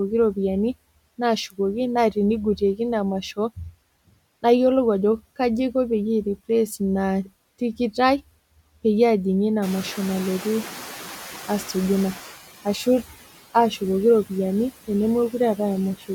iropiyiani nashukoki naa tinigutieki ina masho nayiolou ajo kaji iko peyie ae replace ina tikit ai peyie ajing'ie ina masho nalotu asuju ina ashu ashukoki iropiyiani tenemokure eetae emasho